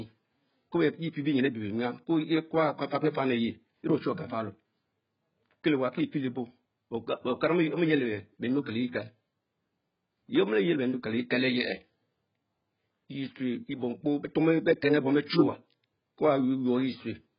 koh pie benyn aubenyom and Kelta fangkifaniyeh eme acuole agafalo, Kelewah kie pielebo okara ommyebly bemie Okeleyika, yen omeleyelie bemie Ckeleyeke eve yeah tone rebomkpo betnom bekenebom betchuwa Kewa yuuynow he chue.